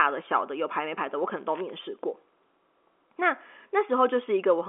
的、小的、有牌没牌的，我可能都面试过。那那时候就是一个我很